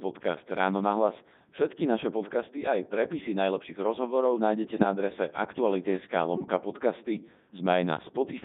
podcast Ráno na hlas. Všetky naše podcasty aj prepisy najlepších rozhovorov nájdete na adrese aktualitieská lomka podcasty. Sme aj na Spotify,